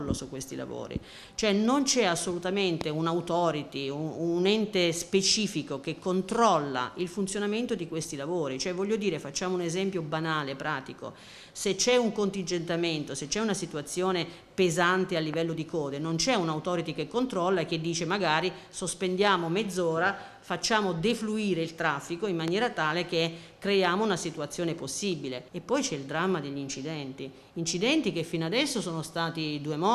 su questi lavori, cioè non c'è assolutamente un authority, un, un, ente specifico che controlla il funzionamento di questi lavori, cioè voglio dire, facciamo un esempio banale, pratico, se c'è un contingentamento, se c'è una situazione pesante a livello di code, non c'è un authority che controlla e che dice magari sospendiamo mezz'ora facciamo defluire il traffico in maniera tale che creiamo una situazione possibile. E poi c'è il dramma degli incidenti, incidenti che fino adesso sono stati due